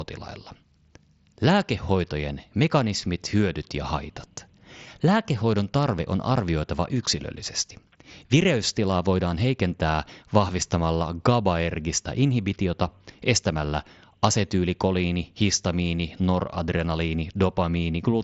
Lääkehoitojen mekanismit, hyödyt ja haitat – Lääkehoidon tarve on arvioitava yksilöllisesti. Vireystilaa voidaan heikentää vahvistamalla GABAergista inhibitiota, estämällä asetyylikoliini, histamiini, noradrenaliini, dopamiini,